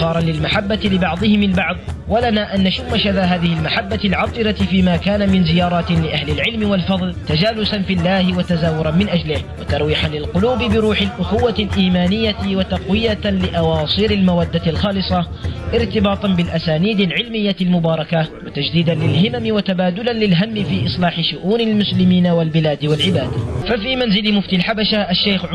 إظهارا للمحبة لبعضهم البعض ولنا أن نشم شذا هذه المحبة العطرة فيما كان من زيارات لأهل العلم والفضل تجالسا في الله وتزاورا من أجله وترويحا للقلوب بروح الأخوة الإيمانية وتقوية لأواصر المودة الخالصة ارتباطا بالأسانيد العلمية المباركة وتجديدا للهمم وتبادلا للهم في إصلاح شؤون المسلمين والبلاد والعباد ففي منزل مفتي الحبشة الشيخ